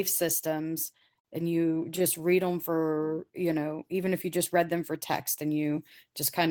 systems, and you just read them for, you know, even if you just read them for text and you just kind